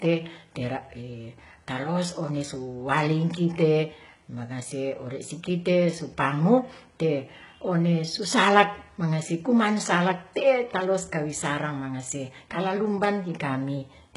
te taluas onesu walingkite mangse ore' sikite su pangu te one su salak mangase kuman salak te taluas kawisarang mangase kalumban tikami